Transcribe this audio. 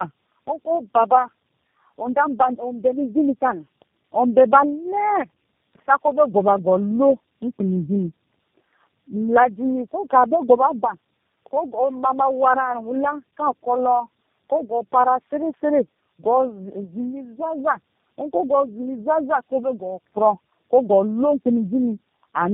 ɔnza ba ba lingini kaa na ɔa be ba lɛɛ sakɔ bɛ gɔ ba lo nkpi lingini nigimi kɔ ɔka gɔ ba bā kɔ ɔma ba wara nwala kɔ akɔlɔ kɔ ɔgɔɔ para sere sere gɔɔ zi- zini zwazwa nkɔ ɔgɔɔ zini zwazwa kɔ ɔbɛ gɔɔ krɔ kɔ ɔgɔɔ lo nkpi lingini anɔ